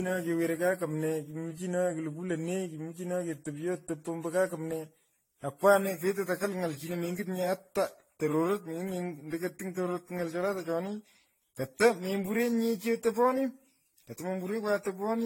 kewerey kaa kumnee. kimomichinonye kiluku lonee. kimomichinonye ketyopyo otopombo kaa kumnee. Akwane petoy to kwul ng’al chini mengitinya ataa tororot mengitinya. Ndoko ketiny tororot ngal cho lata choni koto memburyenyinye etoponi. Keta memborekwanye etopani.